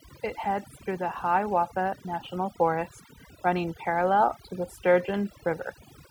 It heads through the Hiawatha National Forest, running parallel to the Sturgeon River.